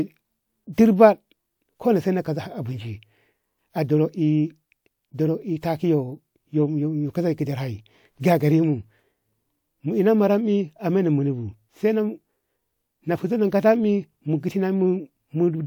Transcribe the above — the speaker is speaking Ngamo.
dirbad dole sai na goge ki abinci adoro ey doro tatiyoo yo yo tizaraye gagaramu mu ina marayi amman na munebu sai na fizino gafayi mu gitino mundo